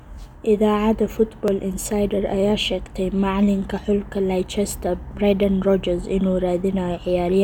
Iidacada Football insider aya sheegtey macalinka xulka Leicester Bredan Rodgers inuu radinayo ciyarihan